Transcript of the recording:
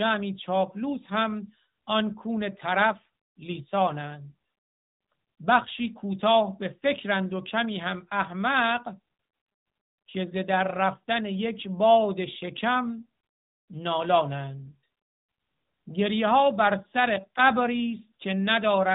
جمعی چاپلوس هم آن کون طرف لیسانند بخشی کوتاه به فکرند و کمی هم احمق که ز در رفتن یک باد شکم نالانند گریه ها بر سر قبری است که ندارد